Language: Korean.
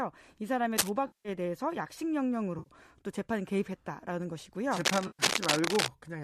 이 사람의 도박죄에 대해서 약식 명령으로 또 재판 개입했다라는 것이고요. 재판을 하지 말고 그냥